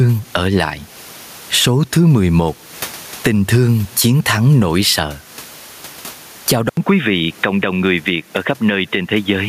thương ở lại. Số thứ 11. Tình thương chiến thắng nỗi sợ. Chào đón quý vị cộng đồng người Việt ở khắp nơi trên thế giới